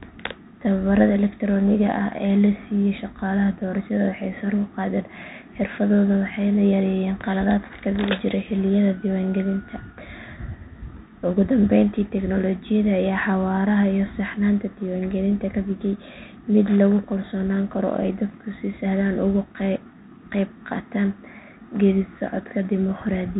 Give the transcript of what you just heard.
tababarrada elektaroonigga ah ee la siiyo shaqaalaha doorashada waxay sare u qaadeen xirfadooda waxayna yareeyeen khaladaadka ka dhici jiray xilliyada diiwaangelinta. Ugu dambeyntii, tiknoolajiyada ayaa xawaaraha iyo saxnaanta diiwaangelinta ka dhigtay mid lagu kalsoonaan karo oo ay dadku si sahlan uga qaybqaataan geedi socodka dimuqraadiyadda.